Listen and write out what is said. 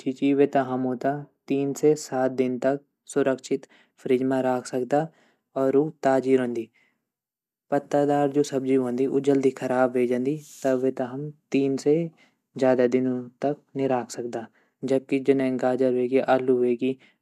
ची वेता हमू त तीन दिन से सात दिन तक सुरक्षित फ्रिज म राख सकदा और ऊ ताज़ी रौंदी पत्तादार जू सब्ज़ी वंदी ऊ जल्दी ख़राब वे ज़ान्दी तब वेता हम तीन से ज़्यादा दिनू तक नी राख सकदा जबकि जने गाजर वेगी आलू वेगी